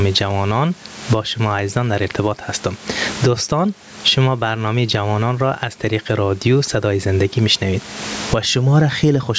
جوانان با شما عزیزان در ارتباط هستم دوستان شما برنامه جوانان را از طریق رادیو صدای زندگی میشنوید و شما را خیلی خوش